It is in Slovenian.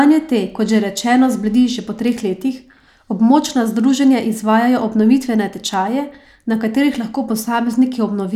te, kot že rečeno, zbledi že po treh letih, območna združenja izvajajo obnovitvene tečaje, na katerih lahko posamezniki obnovijo